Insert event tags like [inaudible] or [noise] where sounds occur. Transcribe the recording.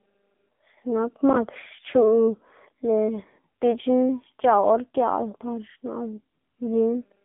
Nak mak xchuꞌ, lëꞌ biꞌchna xc̲h̲aꞌ or giaꞌl par xnaꞌs mzin. [noise]